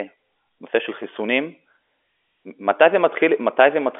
נושא של חיסונים, מתי זה, מתחיל, מתי זה מתחיל